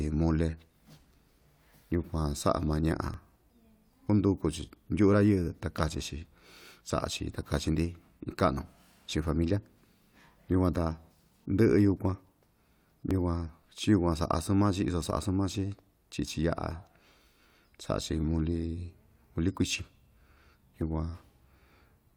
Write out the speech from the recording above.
mule yukuan saꞌa maa ñaꞌa kunduku‑chi ndyuꞌu rayɨɨ ta kachi‑chi saꞌa‑chi ta kachi‑chi iin kaꞌnu chiꞌun familia yukuan ta ndɨꞌɨ yukuan yukuan chiyukuan sa asɨn maa‑chi iso saꞌa asɨn maa‑chi tyiꞌi‑chi yaꞌa saꞌa‑chi muli muli kuichin yukuan